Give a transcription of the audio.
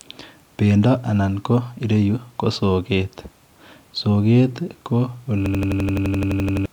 bendo anan kireyuu ko sokeet , sokeet ko ole